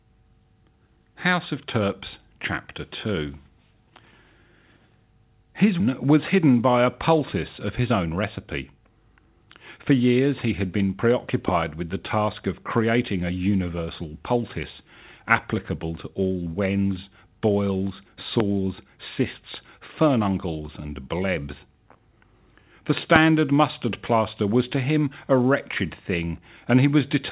House of Terps, Chapter 2. His was hidden by a poultice of his own recipe. For years he had been preoccupied with the task of creating a universal poultice applicable to all wens, boils, sores, cysts, furuncles, and blebs. The standard mustard plaster was to him a wretched thing, and he was